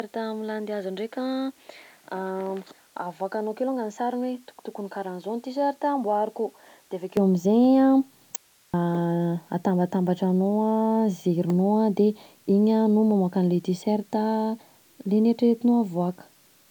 amin'ny landihazo ndreka an avoakanao akeo longany ny sariny hoe: tokotokony ho karanzao ny t-shirt amboariko, de avekeo am'zay iny an atambatambatranao an, zairinao an, de iny no mamoaka an'ilay tiserta le neritreretinao avoaka.